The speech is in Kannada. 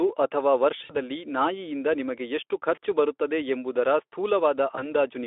ಅಥವಾ ವರ್ಷದಲ್ಲಿ ನಾಯಿಯಿಂದ ನಿಮಗೆ ಎಷ್ಟು ಖರ್ಚು ಬರುತ್ತದೆ ಎಂಬುದರ ಸ್ಥೂಲವಾದ ಅಂದಾಜು